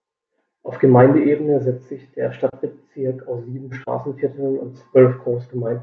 Auf Gemeindeebene setzt sich der Stadtbezirk aus sieben Straßenvierteln und zwölf Großgemeinden